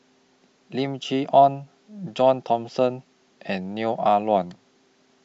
Lim Chee Onn John Thomson and Neo Ah Luan